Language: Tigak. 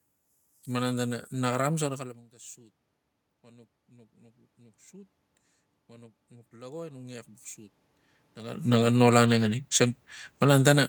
malan tan a naxara axamus xara xala pang ta sut vo nut- nut lago enuk ngiax sut naga naga nol anengani xisang malan tana